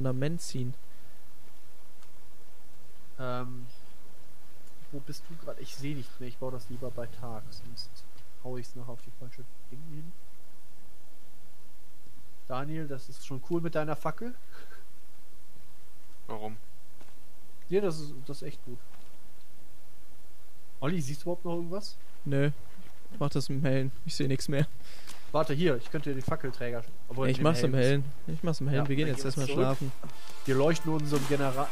Fundament ziehen. Ähm, wo bist du gerade? Ich sehe nichts mehr. Ich baue das lieber bei Tag, sonst hau ich es noch auf die falsche Dinge hin. Daniel, das ist schon cool mit deiner Fackel. Warum? Ja, das ist, das ist echt gut. Olli, siehst du überhaupt noch irgendwas? Nö, ich mach das im Hellen. Ich sehe nichts mehr. Warte, hier, ich könnte dir die Fackelträger... Obwohl, ja, ich mach's Helm im Hellen. Ich mach's im Hellen. wir gehen jetzt erstmal schlafen. Wir leuchten unserem General...